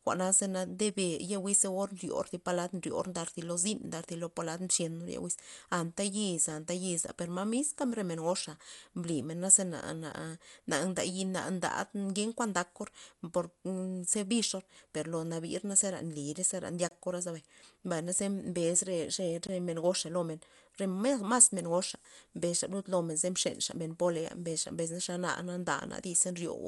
Jwa'na ze ndebe ye xiz ze or ryor thi palad ryor ndar zi lo zyn nadr thi polad nxyenor ye wiz anta yiz anta yiz per miska re men gox mblimenaza na- na na dad yi na ndadmen kenkuan ndakor por ze bixor per lo nabi zera nlirey zera ndyakor zera ze, mbay naze mbes rexa re men goxa lomen re men mas men gox mbesxa lud lomen za len polay mbesxa xa na nda dis ze nryo